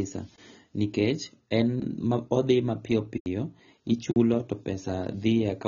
ni kech en odhi ma piyo piyo i chulo to pesa dhi e